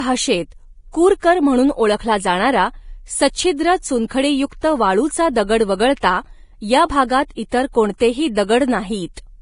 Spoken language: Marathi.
भाषेत कुरकर म्हणून ओळखला जाणारा सच्छिद्र चुनखडीयुक्त वाळूचा दगड वगळता ह्या भागात इतर कोणतेही दगड नाहीत.